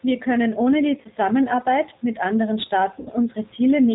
Wir können ohne die Zusammenarbeit mit anderen Staaten unsere Ziele nicht